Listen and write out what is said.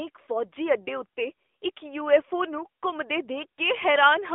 ਇੱਕ ਫ਼ੌਜੀ ਅੱਡੇ ਉੱਤੇ ਇੱਕ ਯੂ.ਐੱਫ਼.ਓ. ਨੂੰ ਘੁੰਮਦੇ ਦੇਖ ਕੇ ਹੈਰਾਨ